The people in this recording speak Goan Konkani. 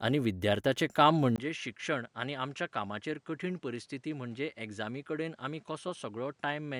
आनी विद्यार्थ्याचे काम म्हणजे शिक्षण आनी आमच्या कामाचेर कठीण परीस्थिती म्हणजे एक्जामी कडेन आमी कसो सगळो time